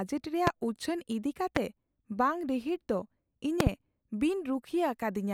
budget ᱨᱮᱭᱟᱜ ᱩᱪᱷᱟᱹᱱ ᱤᱫᱤᱠᱟᱛᱮ ᱵᱟᱝ ᱨᱤᱦᱤᱴ ᱫᱚ ᱤᱧᱮ ᱵᱤᱱ ᱨᱩᱠᱷᱤᱭᱟᱹ ᱟᱠᱟᱫᱤᱧᱟ